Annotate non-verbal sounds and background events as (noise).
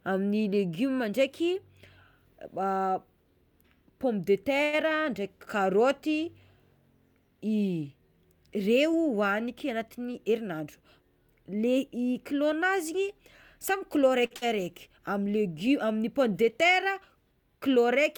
amin'ny legioma ndraiky (hesitation) pomme de tera ndraiky karaoty i reo hoaniky agnatin'ny herignandro le i kilaonazy igny samy kilao raika raika amle legi- amin'ny pomme de tera kilao raiky